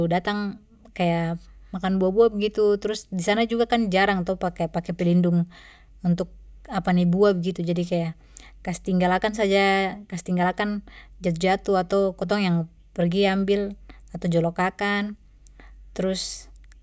datang kaya makan bua-bua begitu. Trus di sana juga kan jarang to pake-pake pelindung untuk bua begitu, jadi kaya kasi tinggal akan saja, kasi tinggal akan jatu-jatu atau ketong yang pergi ambil atau jolok akan. Trus